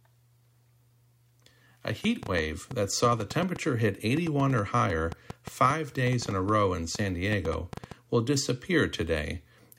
a heat wave that saw the temperature hit 81 or higher five days in a row in San Diego will disappear today